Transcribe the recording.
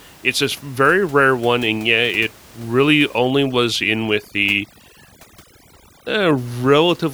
it's a very rare one, and yeah, it really only was in with the uh, relatively